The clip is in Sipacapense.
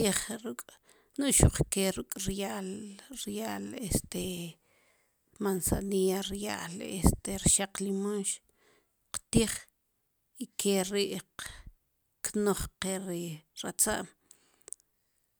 ruk' nu xuq ke ruk' rya'l rya'l este manzanilla, rya'l este rxaq limunx qtij i ke ri' qknuj ke ri ratza'm